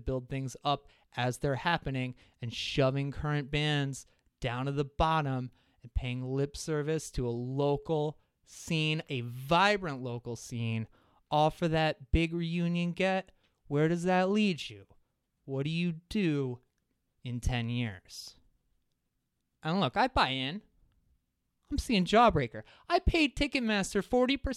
build things up as they're happening and shoving current bands down to the bottom and paying lip service to a local scene, a vibrant local scene, all for that big reunion get, where does that lead you? What do you do in 10 years? And look, I buy in. I'm seeing Jawbreaker. I paid Ticketmaster 40%